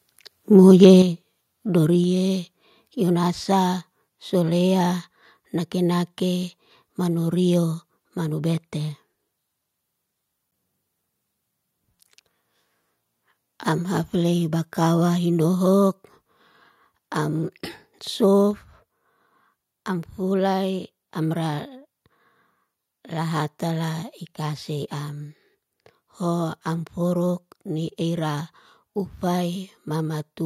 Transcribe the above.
Muye, durie, yunasa, sulea, nakenake, manurio, manubete. Am hafley bakawa hindohog, am sof, am fulay, amral lahatala ikasey am. Ho am forok ni eira ufay mamatuya.